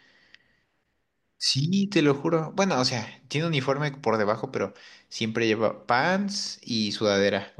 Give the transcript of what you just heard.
Sí, te lo juro. Bueno, o sea, tiene uniforme por debajo, pero siempre lleva pants y sudadera,